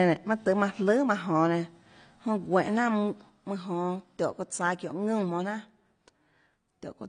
jlainhâ jnanà çanâ lùã